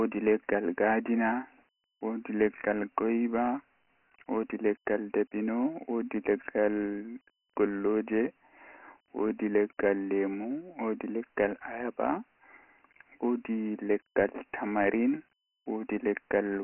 woodi leggal gaadina, woodi leggal guava, woodi leggal debino woodi gollooje, woodi leggal lemu, woodi ayaba, woodi leggal tamarin woodi